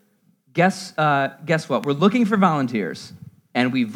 Guess, uh, guess what? We're looking for volunteers, and we